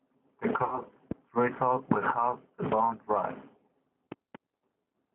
The cold drizzle will halt the bond drive.